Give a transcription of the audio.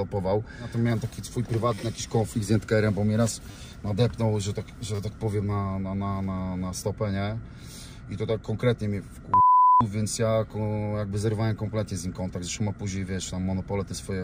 zagalopował. Natomiast miałem taki swój prywatny jakiś konflikt z Jędkerem, bo mnie raz nadepnął, że tak, że tak powiem, na, na, na, na, na stopę, nie? I to tak konkretnie mnie wkur więc ja jakby zerwałem kompletnie z nim kontakt. Zresztą ma później, wiesz, tam monopole te swoje